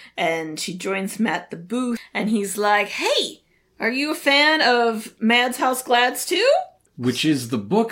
and she joins him at the booth, and he's like, "Hey, are you a fan of Mad's House Glads too?" Which is the book